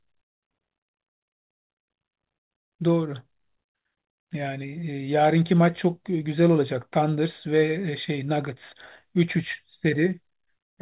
Doğru. Yani e, yarınki maç çok e, güzel olacak. Thunders ve e, şey Nuggets 3-3 seri